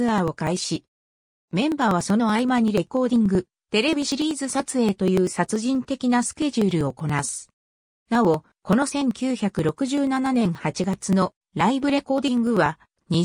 アーを開始。メンバーはその合間にレコーディング、テレビシリーズ撮影という殺人的なスケジュールをこなす。なお、この1967年8月のライブレコーディングは、